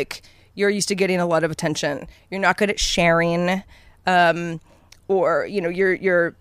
Like, you're used to getting a lot of attention. You're not good at sharing." Um, or you know, you're you're